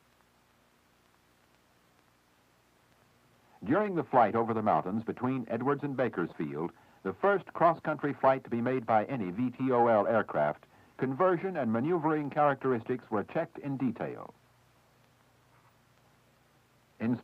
During the flight over the mountains between Edwards and Bakersfield, the first cross-country flight to be made by any VTOL aircraft, Conversion and maneuvering characteristics were checked in detail. In